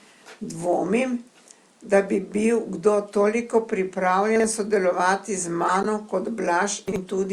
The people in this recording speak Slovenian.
Dvomim, da bi bil kdo toliko pripravljen sodelovati z mano kot Blaž in tudi